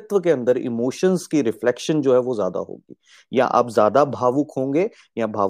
के अंदर इमोशंस की रिफ्लेक्शन जो है वो ज्यादा होगी या आप ज्यादा भावुक होंगे या